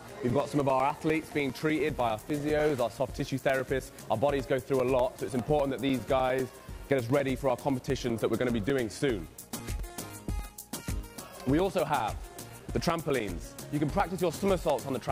We've got some of our athletes being treated by our physios, our soft tissue therapists. Our bodies go through a lot, so it's important that these guys get us ready for our competitions that we're going to be doing soon. We also have the trampolines. You can practice your somersaults on the